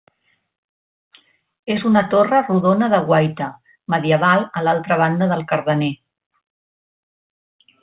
És una torre rodona de guaita, medieval a l'altra banda del Cardener.